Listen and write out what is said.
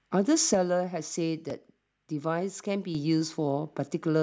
other sellers have said the device can be used for particular